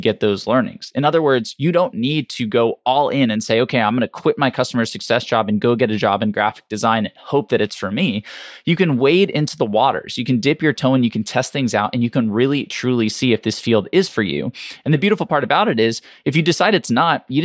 get those learnings. In other words, you don't need to go all in and say, okay, I'm going to quit my customer success job and go get a job in graphic design and hope that it's for me. You can wade into the waters. You can dip your toe and you can test things out and you can really truly see if this field is for you. And the beautiful part about it is if you decide it's not, you